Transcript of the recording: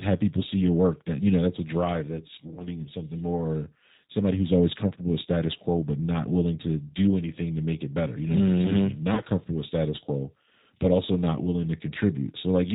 have people see your work, that, you know, that's a drive. That's wanting something more or somebody who's always comfortable with status quo, but not willing to do anything to make it better. You know, mm-hmm. me, not comfortable with status quo, but also not willing to contribute. So, like,